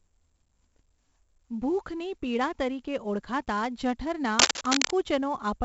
ભૂખની પીડા તરીકે ઓળખાતાં જઠરના આકુંચનો